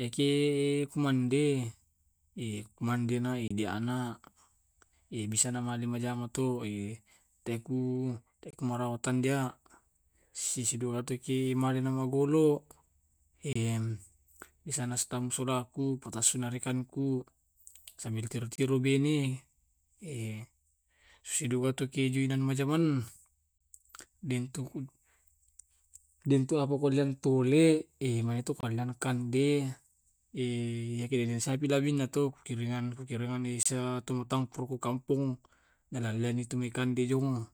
silo kande